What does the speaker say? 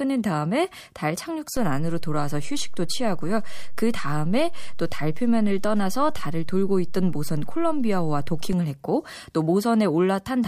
끝낸 다음에 달 착륙선 안으로 돌아와서 휴식도 취하고요. 그 다음에 또 달 표면을 떠나서 달을 돌고 있던 모선 콜롬비아호와 도킹을 했고 또 모선에 올라탄